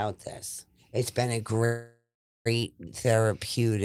this. It's been a great, therapeutic,